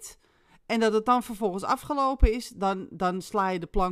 En dat het dan vervolgens afgelopen is, dan, dan sla je de plank